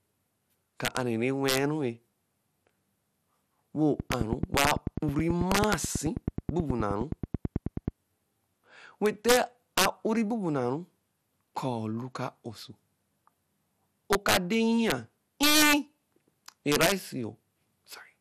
ka ariru e-wenru-e Wɛ o’aru a-uri mmasi bubunaru. Wɛ tɛ a-uri bubunaru, aakaa olu ka a-oso, wɛ ɔka dɛ yian, err, e-rice yo